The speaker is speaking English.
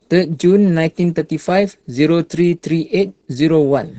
third June nineteen thirty five zero three three eight zero one